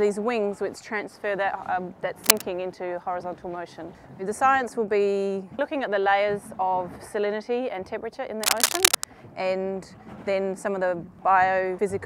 these wings which transfer that, um, that sinking into horizontal motion. The science will be looking at the layers of salinity and temperature in the ocean and then some of the biophysical